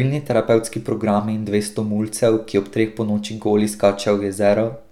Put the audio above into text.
terapevtski programi in dvesto mulcev, ki ob treh ponoči goli skačejo v jezero,